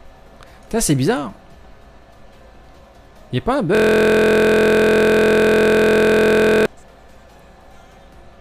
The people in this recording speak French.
Putain, c'est bizarre. a pas un bug